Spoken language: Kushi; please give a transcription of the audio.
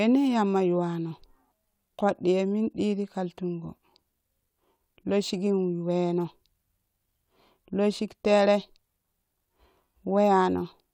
wenee yamma yuwano ƙo ɗɗia yemun ɗi ti kaltungo loshikgin we weno loshik-tere we yano